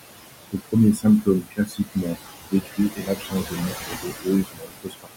Le premier symptôme classiquement décrit est l'absence de montée laiteuse dans le post-partum.